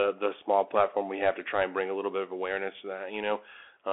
the small platform we have to try and bring a little bit of awareness to that, you know,